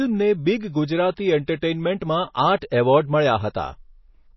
ફિલ્મને બીગ ગુજરાતી એન્ટરટેઈનમેન્ટમાં આઠ એવોર્ડ મળ્યા હતા.